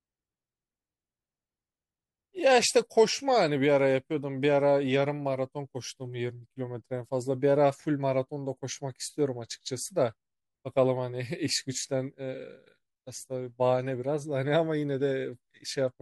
Ya işte koşma hani bir ara yapıyordum. Bir ara yarım maraton koştum 20 kilometre en fazla. Bir ara full maraton da koşmak istiyorum açıkçası da. Bakalım hani iş güçten e, aslında bahane biraz da hani ama yine de şey yapmak